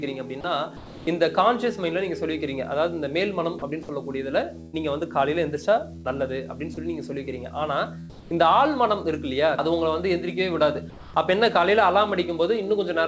வைக்கிறீங்க அப்படின்னா இந்த கான்ஷியஸ் மைண்டில் நீங்கள் சொல்லி வைக்கிறீங்க அதாவது இந்த மேல் மனம் அப்படின்னு சொல்லக்கூடியதில் நீங்கள் வந்து காலையில் எந்திரிச்சா நல்லது அப்படின்னு சொல்லி நீங்கள் சொல்லி வைக்கிறீங்க ஆனால் இந்த ஆள் மனம் இருக்கு இல்லையா அது உங்களை வந்து எந்திரிக்கவே விடாது அப்போ என்ன காலையில் அலாம் அடிக்கும்போது இன்னும் கொஞ்சம்